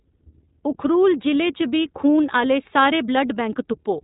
उखरूल जि'ले च बी खून आह्‌‌‌ले सारे ब्लड बैंक तुप्पो